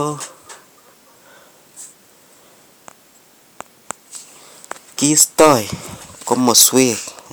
kistoi komosweek